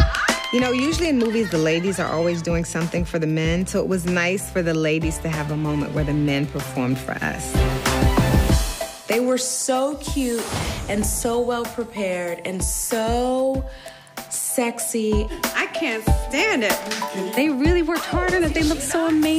You know, usually in movies, the ladies are always doing something for the men, so it was nice for the ladies to have a moment where the men performed for us. They were so cute and so well prepared and so sexy. I can't stand it. They really worked hard on it. They looked so amazing